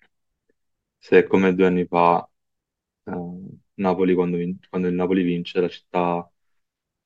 se è come due anni fa, eh, Napoli, quando, vin- quando il Napoli vince, la città